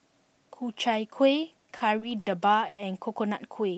Ku Chai Kueh Kari Debal and Coconut Kuih